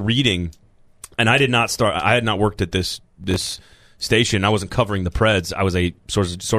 reading, and I did not start. I had not worked at this this station. I wasn't covering the Preds. I was a sort of, sort